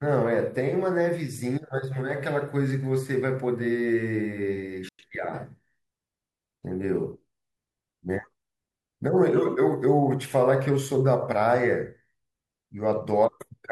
Não, é, tem uma nevezinha, mas não é aquela coisa que você vai poder esquiar, entendeu? Não, eu, eu, eu te falar que eu sou da praia e eu adoro